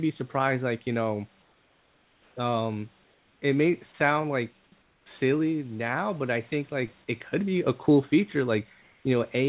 be surprised, like you know, um, it may sound like silly now, but I think like it could be a cool feature, like you know,